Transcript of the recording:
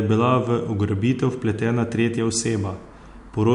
bila v ugrabitev vpletena tretja oseba,